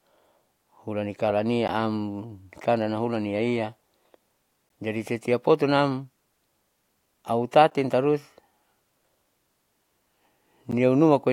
hulanikalani am ikandan hulani iyaiya jadi setiap foto nam au tatin tarus niaunua